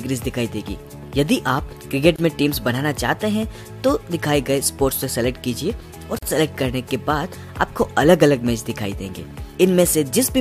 दिखाई देगी यदि आप क्रिकेट में टीम्स बनाना चाहते हैं तो दिखाए गए स्पोर्ट्स से सेलेक्ट कीजिए और सेलेक्ट करने के बाद आपको अलग अलग मैच दिखाई देंगे इनमें से जिस भी